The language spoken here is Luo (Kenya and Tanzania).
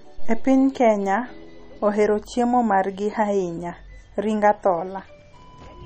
E piny Kenya, ohero chiemo margi ahinya ahinya "Ring Athola".